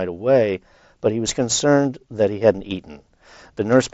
away, but he was concerned that he hadn't eaten. The nurse